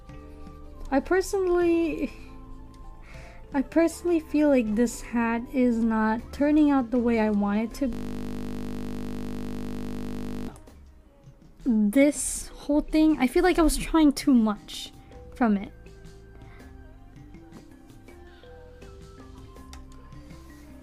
I personally... I personally feel like this hat is not turning out the way I want it to this whole thing, I feel like I was trying too much from it.